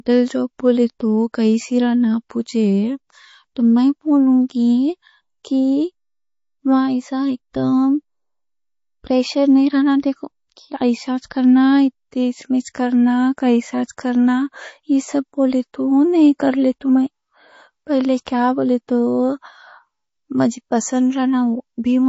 آئیڈل جاب بولے تو کیسی رہنا، پوچھے تو میں بولوں گی کہ وہاں ایسا اکدم پریشر نہیں رہنا۔ دیکھو کہ ایسا اچھا کرنا، اتنی سمیتھ کرنا، یہ سب بولے تو نہیں کر لیتو۔ پہلے کیا بولے تو مجھے پسند رہنا۔ وہاں